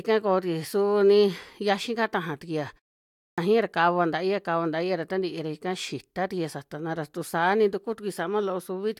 ika koo tukui su ni yiaxi'ka taja tukuia, tajaia ra kava ntaia, kava natia ta ntii ra ika xita tukuia satana ra tusaa ni ntuku tukui sama loo suvi